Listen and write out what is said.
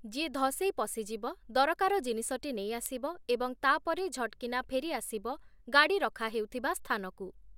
ଯିଏ ଧସେଇ ପଶିଯିବ, ଦରକାର ଜିନିଷଟି ନେଇଆସିବ ଏବଂ ତାପରେ ଝଟ୍‌କିନା ଫେରିଆସିବ ଗାଡ଼ି ରଖାହେଉଥିବା ସ୍ଥାନକୁ ।